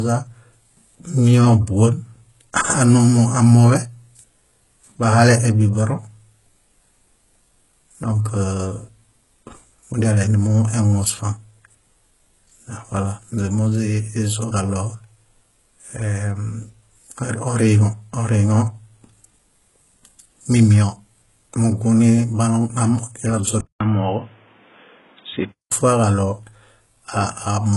moi bón ano ómu amoḃe bahale ebibirõ. Dõk mudiale numueŋuos faŋ. Wala ínźe móźiezoġaɭo ee- oriŋo oriŋo mimio muġũ nii baloŋ am- kaźonen amooġo situt fuaġaɭo a- a-